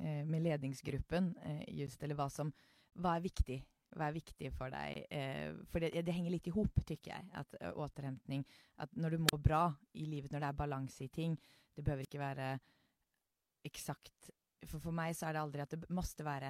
eh, med ledningsgruppen, eh, just, eller hva som Hva er viktig? Hva er viktig for deg? Eh, for det, det henger litt i hop, tykker jeg, at återhentning At når du må bra i livet, når det er balanse i ting Det behøver ikke være eksakt for, for meg så er det aldri at det måtte være